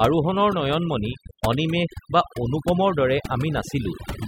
আৰোহণৰ নয়নমণি অনিমেশ বা অনুপমৰ দৰে আমি নাছিলো